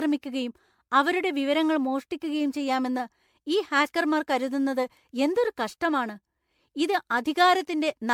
ആക്രമിക്കുകയും അവരുടെ വിവരങ്ങൾ മോഷ്ടിക്കുകയും ചെയ്യാമെന്നു ഈ ഹാക്കർമാർ കരുതുന്നത് എന്തൊരു കഷ്ടമാണ്! ഇത് അധികാരത്തിന്‍റെ